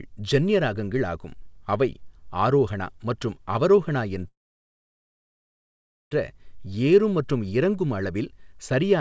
ஜன்ய ராகங்கள் ஆகும், அவை ஆரோஹனா மற்றும் அவரோஹனா என்ற ஏறும் மற்றும் இறங்கும் அளவில் சரியாக